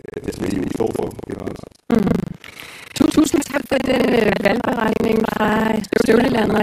af det, som EU står for generelt. Mm. Tusind tak for den øh, valgberetning fra Støvlelandet,